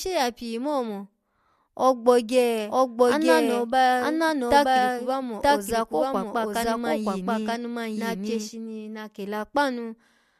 ya pyiyi ya mo omo ogbogye ananoho ba takurku ba mo oza ko kwakpaha kanu man yini? Na pye shini na kela kpanu